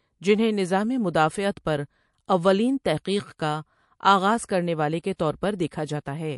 جنھیں نظام مدافعت پر اولین تحقیق کا آغآز کرنے والے کے طور پر دیکھا جاتا ہے ۔